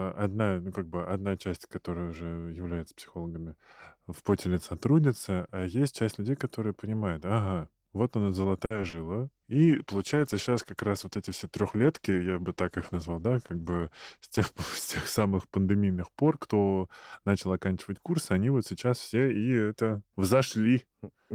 одна, ну, как бы одна часть, которая уже является психологами, в поте лица трудится, а есть часть людей, которые понимают, ага, вот она золотая жила. И получается сейчас как раз вот эти все трехлетки, я бы так их назвал, да, как бы с тех, с тех самых пандемийных пор, кто начал оканчивать курсы, они вот сейчас все и это взошли.